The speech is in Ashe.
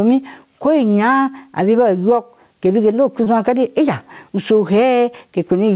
domon ko inya abibayok ayok ke bik a lea chrisma ka heti ayaa ushe ube ka kpane